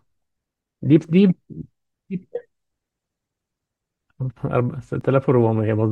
دي ب- دي ب- دي ب- أربعة- 6400 مظبوط